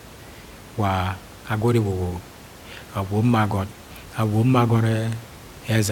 wa agọt ewobo awob mọ agot awob mọ agọt ezɨ̃ne